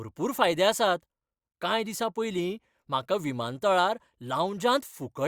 भरपूर फायदे आसात. कांय दिसां पयलीं म्हाका विमानतळार लावंजांत फुकट